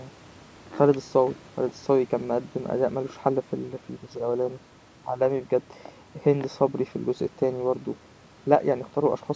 خالد الصاوي خالد الصاوي كان مقدم اداء ملوش حل في ال- في الجزء الاولاني عالمي بجد هند صبري في الجزء التاني برضو لا يعني اختاروا اشخاص